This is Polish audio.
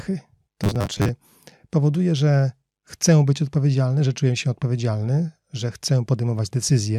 To znaczy, powoduje, że chcę być odpowiedzialny, że czuję się odpowiedzialny, że chcę podejmować decyzje